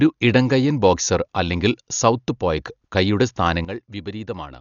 ഒരു ഇടംകൈയ്യൻ ബോക്സർ അല്ലെങ്കിൽ സൗത്ത്പോയ്ക്ക്, കൈയുടെ സ്ഥാനങ്ങൾ വിപരീതമാണ്.